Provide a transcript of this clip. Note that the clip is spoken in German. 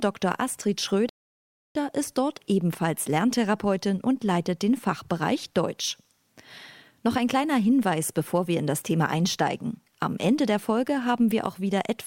Dr. Astrid Schröder ist dort ebenfalls Lerntherapeutin und leitet den Fachbereich Deutsch. Noch ein kleiner Hinweis, bevor wir in das Thema einsteigen. Am Ende der Folge haben wir auch wieder